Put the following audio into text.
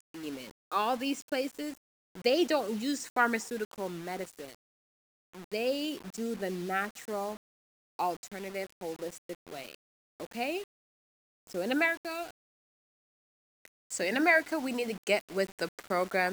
steaming. All these places, they don't use pharmaceutical medicine. They do the natural, alternative, holistic way. Okay? So in America, so in America, we need to get with the program